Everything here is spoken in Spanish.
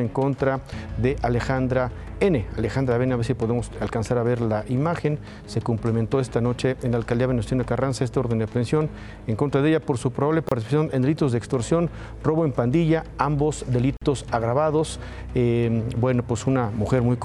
en contra de Alejandra N. Alejandra Avena, a ver si podemos alcanzar a ver la imagen. Se complementó esta noche en la alcaldía Venustiano Carranza este orden de aprehensión en contra de ella por su probable participación en delitos de extorsión, robo en pandilla, ambos delitos agravados. Eh, bueno, pues una mujer muy